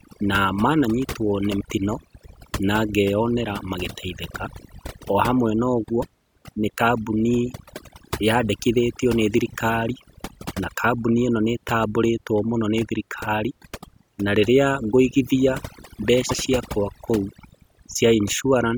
na mananyitũo nĩ mĩtino na ngeyonera magĩteithĩka. O hamwe na ũguo, nĩ kambũni yandĩkithĩtio nĩ thirikari, na kambũni ĩno nĩtambũrĩtũo mũno nĩ thirikari, na rĩrĩa ngũigithia mbeca ciakwa kũu cia insurance